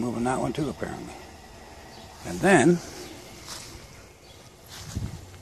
moving that one too, apparently. And then,